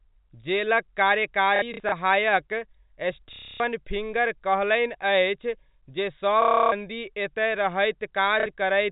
जेलक कार्यकारी सहायक स्टीफन फिङ्गर कहलनि अछि जे सभ बन्दी एतय रहैत काज करैत